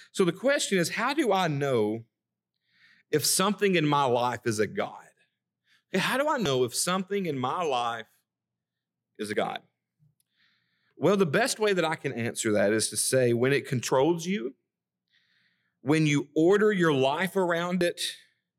so the question is how do I know if something in my life is a God? how do I know if something in my life is a God? Well, the best way that I can answer that is to say when it controls you, when you order your life around it,